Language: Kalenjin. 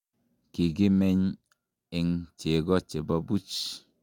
Kikimeny eng cheko che bo buch.